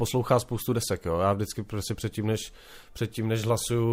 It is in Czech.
doposlouchá spoustu desek. Jo. Já vždycky prostě předtím, než, předtím, než hlasuju,